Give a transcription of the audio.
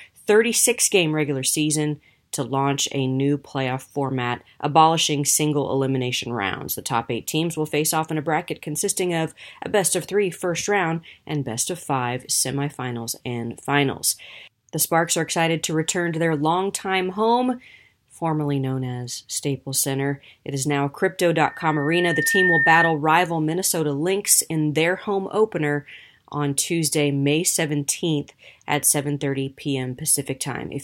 36 game regular season to launch a new playoff format, abolishing single elimination rounds. The top eight teams will face off in a bracket consisting of a best of three first round and best of five semifinals and finals. The Sparks are excited to return to their longtime home formerly known as Staples Center. It is now Crypto.com Arena. The team will battle rival Minnesota Lynx in their home opener on Tuesday, May 17th at 7:30 p.m. Pacific time. If